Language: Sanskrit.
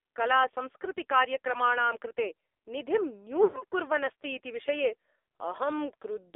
कलासंस्कृतिकार्यक्रमाणां कृते निधिं न्यूनं कुर्वन् अस्ति इति विषये अहं